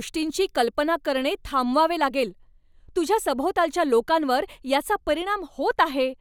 गोष्टींची कल्पना करणे थांबवावे लागेल. तुझ्या सभोवतालच्या लोकांवर याचा परिणाम होत आहे